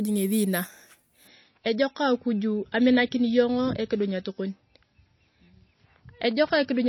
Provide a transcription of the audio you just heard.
ngesi naga ejoko okuju aminanini iyongo akudunget kon. Ejoko ekidunyet